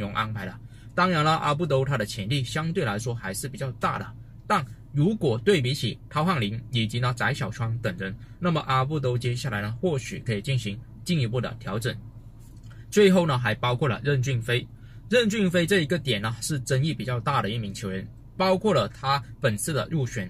容安排的。当然了，阿布都他的潜力相对来说还是比较大的，但如果对比起陶汉林以及呢翟小川等人，那么阿布都接下来呢或许可以进行进一步的调整。最后呢还包括了任骏飞，任骏飞这一个点呢是争议比较大的一名球员，包括了他本次的入选